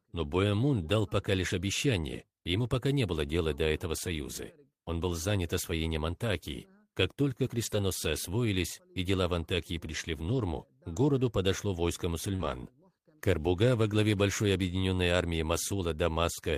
Но Боямун дал пока лишь обещание, ему пока не было дела до этого союза. Он был занят освоением Антакии, как только крестоносцы освоились и дела в Антакии пришли в норму, к городу подошло войско мусульман. Карбуга во главе большой объединенной армии Масула, Дамаска,